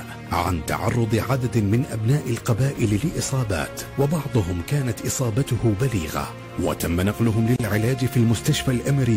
عن تعرض عدد من أبناء القبائل لإصابات وبعضهم كانت إصابته بليغة وتم نقلهم للعلاج في المستشفى الأمريكي